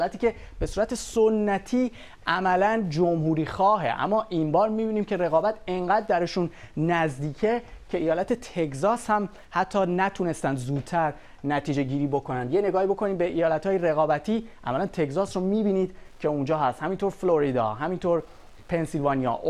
ایالتی که به صورت سنتی عملا جمهوری خواهه اما این بار میبینیم که رقابت انقدر درشون نزدیکه که ایالت تگزاس هم حتی نتونستن زودتر نتیجه گیری بکنن یه نگاهی بکنید به ایالت های رقابتی عملا تگزاس رو میبینید که اونجا هست همینطور فلوریدا همینطور پنسیلوانیا،